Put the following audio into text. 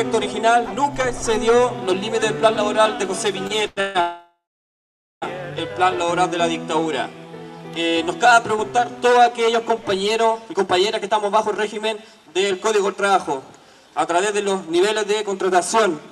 original nunca excedió los límites del plan laboral de José Viñera, el plan laboral de la dictadura. Eh, nos cabe preguntar todos aquellos compañeros y compañeras que estamos bajo el régimen del Código del Trabajo, a través de los niveles de contratación,